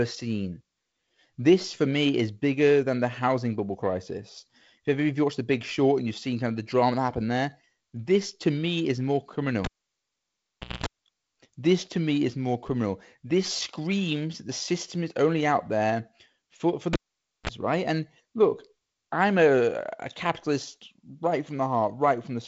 seen. This, for me, is bigger than the housing bubble crisis. If ever you've watched The Big Short and you've seen kind of the drama that happened there, this to me is more criminal. This to me is more criminal. This screams that the system is only out there for, for the right? And look, I'm a, a capitalist right from the heart, right from the